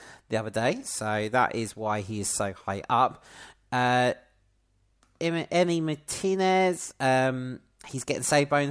the other day, so that is why he is so high up. Uh, Emi Martinez, um, he's getting save